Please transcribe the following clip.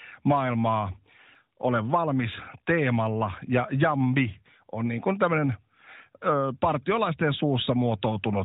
maailmaa. Ole valmis teemalla ja jambi on niin kuin tämmöinen partiolaisten suussa muotoutunut